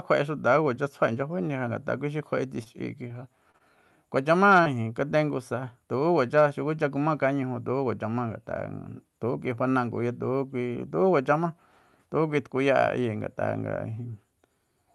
kjua'e xuta kuacha tsjua inchya faéni ngat'a kui xi kjua'e tsi s'ui kui ja kuacha má katengu sa tuku kuachá xukucha kumá kañuju tuku kuacha ma ngat'a'e tuku kui fanango tuku kui tuku kuacha má tuku kui tkuya'e ayi ngat'a'e ijin